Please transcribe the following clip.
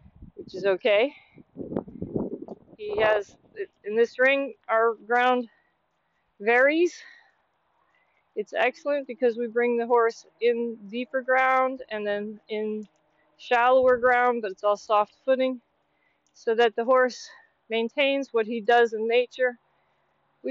which is okay. He has, in this ring, our ground varies. It's excellent because we bring the horse in deeper ground and then in shallower ground, but it's all soft footing so that the horse maintains what he does in nature,